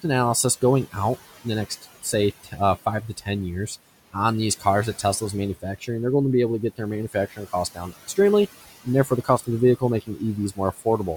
analysis going out the next say t- uh, five to ten years on these cars that tesla's manufacturing they're going to be able to get their manufacturing cost down extremely and therefore the cost of the vehicle making evs more affordable